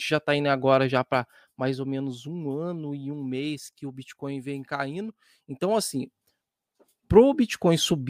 já está indo agora já para mais ou menos um ano e um mês que o Bitcoin vem caindo, então assim, para o Bitcoin subir,